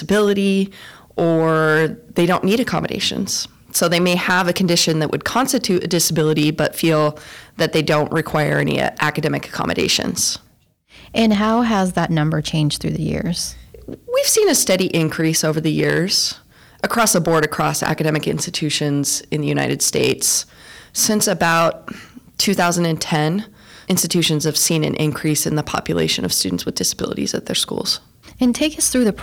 disability, or they don't need accommodations. So they may have a condition that would constitute a disability, but feel that they don't require any uh, academic accommodations. And how has that number changed through the years? We've seen a steady increase over the years across the board, across academic institutions in the United States. Since about 2010, institutions have seen an increase in the population of students with disabilities at their schools. And take us through the